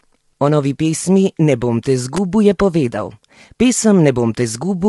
O novi pesmi Ne bom te zgubu je povedal: ''Pesem 'Ne bom te zgubu'